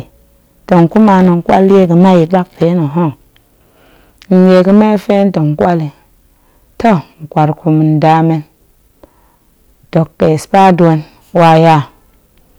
tong kuma tong ƙwal ɗie ga̱mai yi ɓak mpe nna̱ ho, nɗa̱a̱n ɗie ga̱mai ga̱fe hen tong ƙwal yi, toh ma̱ƙwaarkum ma̱nda men, dok ƙa̱a̱spe dwen wa ya,